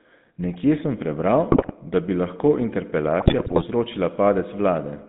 Nekje sem prebral, da bi lahko interpelacija povzročila padec vlade.